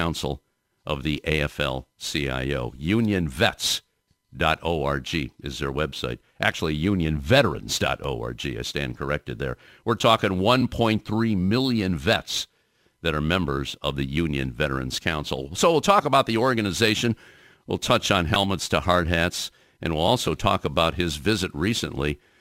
Council of the AFL-CIO. Union Vets unionveterans.org is their website. Actually, unionveterans.org. I stand corrected there. We're talking 1.3 million vets that are members of the Union Veterans Council. So we'll talk about the organization. We'll touch on helmets to hard hats. And we'll also talk about his visit recently